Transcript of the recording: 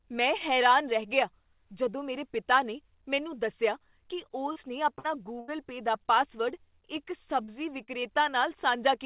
ਮੈਂ ਹੈਰਾਨ ਰਹਿ ਗਿਆ ਜਦੋਂ ਮੇਰੇ ਪਿਤਾ ਨੇ ਮੈਨੂੰ ਦੱਸਿਆ ਕੀ ਉਸ ਨੇ ਆਪਣਾ ਗੂਗਲ ਪੇਅ ਦਾ ਪਾਸਵਰਡ ਇੱਕ ਸਬਜ਼ੀ ਵਿਕਰੇਤਾ ਨਾਲ ਸਾਂਝਾ